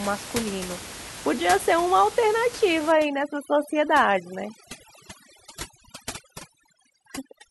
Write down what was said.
masculino. Podia ser uma alternativa aí nessa sociedade, né?